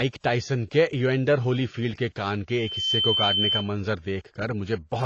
‏Mike Tyson کے Evander Holyfield کے کان کے ایک حصے کو کاٹنے کا منظر دیکھ کر مجھے بہت